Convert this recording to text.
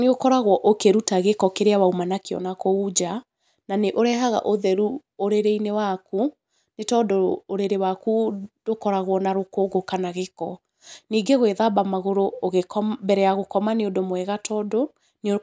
nĩ ũkoragwo ũkĩruta gĩko kĩrĩa wauma nakĩo nakũũ nja, na nĩ ũrehaga ũtheru ũrĩrĩ-inĩ waku, nĩ tondũ ũrĩrĩ waku ndũkoragwa na rũkũngũ kana gĩko. Ningĩ gũĩthamba magũrũ mbere ya gũkoma nĩũndũ mwega, tondũ nĩ